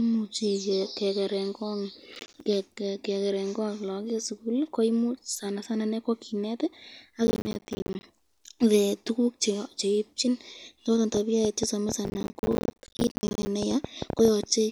neimuchi kekeren Kong logok eng sukul, koyoche kinet, kokuyo tukuk cheyachen ak chemnyachen asikobit kobesyo, yoche